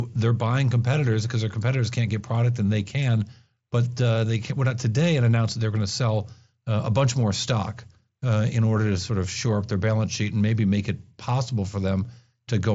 they're buying competitors because their competitors can't get product and they can, but uh, they went out today and announced that they're going to sell uh, a bunch more stock uh, in order to sort of shore up their balance sheet and maybe make it possible for them to go